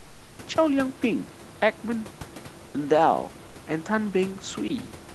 Chow Yian Ping Edmund Blundell and Tan Beng Swee